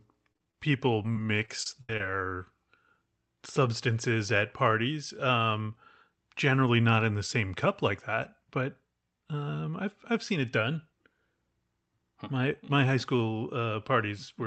people mix their substances at parties. Um, generally, not in the same cup like that, but um, I've I've seen it done. My my high school uh, parties